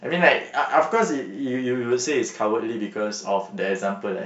I mean like of of course you you would say it's cowardly because of the example that